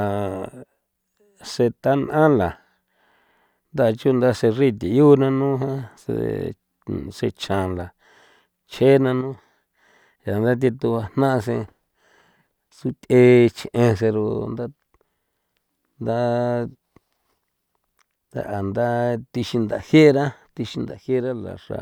an setan n'a la nda chunda sen nchri nthi yu nanu jan se sechjan la chje nanu ya ndathi thua jna sen suthꞌe chje sen rugunda nda nda thixin nthajera thixin nthajera la ndaxra